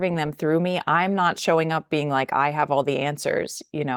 them through me. I'm not showing up being like, I have all the answers. You know,